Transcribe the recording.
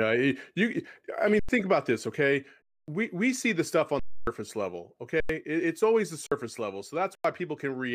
know, you I mean, think about this, okay? We we see the stuff on surface level, okay? It, it's always the surface level. So that's why people can